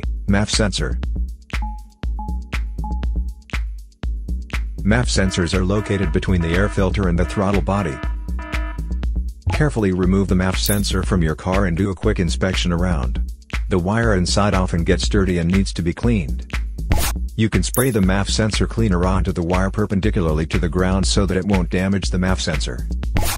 MAF sensor. MAF sensors are located between the air filter and the throttle body. Carefully remove the MAF sensor from your car and do a quick inspection around. The wire inside often gets dirty and needs to be cleaned. You can spray the MAF sensor cleaner onto the wire perpendicularly to the ground so that it won't damage the MAF sensor.